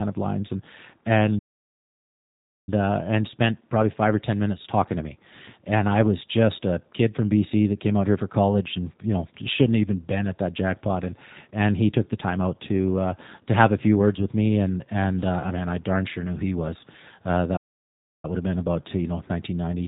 kind of lines and and uh, and spent probably five or ten minutes talking to me, and I was just a kid kid from BC that came out here for college and you know shouldn't even been at that jackpot and and he took the time out to uh, to have a few words with me and and uh, I mean I darn sure knew he was uh, that would have been about you know 1990.